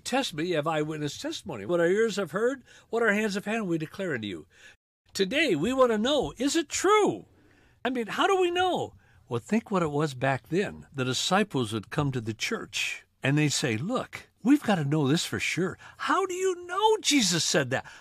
Testament, you have eyewitness testimony. What our ears have heard, what our hands have handled, we declare unto you. Today, we want to know, is it true? I mean, how do we know? Well, think what it was back then. The disciples would come to the church and they'd say, look, We've got to know this for sure. How do you know Jesus said that?